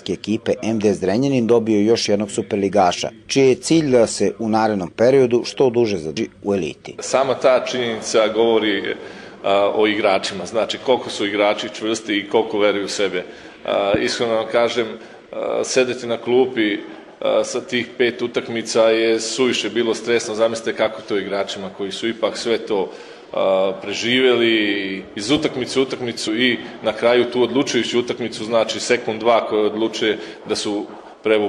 ekipe MD Zrenjanin dobio još jednog superligaša, čije je cilj da se u narednom periodu što duže zadrži u eliti. Sama ta činjenica govori o igračima, znači koliko su igrači čvrsti i koliko veruju u sebe. iskreno kažem, sedeti na klupi sa tih pet utakmica je suviše bilo stresno, zamislite kako to igračima koji su ipak sve to uh, preživeli iz utakmice u utakmicu i na kraju tu odlučujuću utakmicu, znači sekund dva koje odlučuje da su prevukli